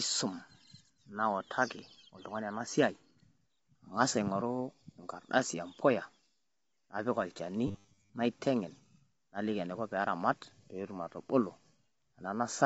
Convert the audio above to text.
Kaisum nautaki oltung`ani ena siai, ang`as aing`oru enkardasi ashu e mpuya apik olchani naiteng`en naliki enaiko pee eramat pee etum atubulu te nursery